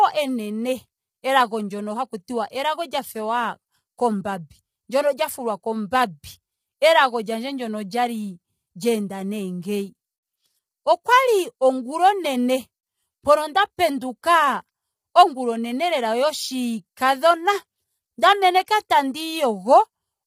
enene. Elago ndyono haku tiwa elago lya fewa kombambi. ndyoka lya fulwa kombambi. Elago lyandje ndyoka okwali lyeenda nee ngeyi:okwali ongula onene. mpono nda penduka ongula onene lela yoshikadhona nda mene tandiiyogo